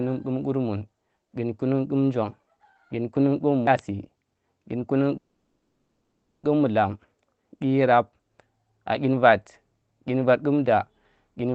kunung ƙum kurmun dyin kunung, dyin kunung ƙum mullam, dyirab an dyinvat. Dyinvat ƙum da